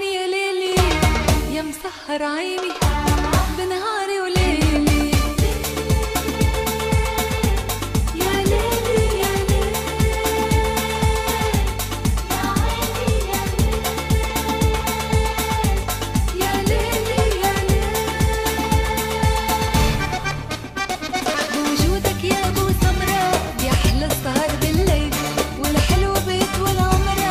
يا ليلي يا مسهر عيني بنهار